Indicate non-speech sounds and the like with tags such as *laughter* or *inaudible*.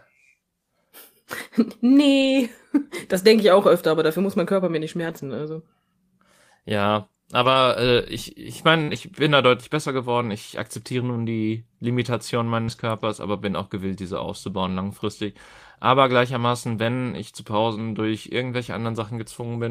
*laughs* nee. Das denke ich auch öfter, aber dafür muss mein Körper mir nicht schmerzen, also. Ja, aber äh, ich, ich meine, ich bin da deutlich besser geworden. Ich akzeptiere nun die Limitation meines Körpers, aber bin auch gewillt, diese auszubauen langfristig. Aber gleichermaßen, wenn ich zu Pausen durch irgendwelche anderen Sachen gezwungen bin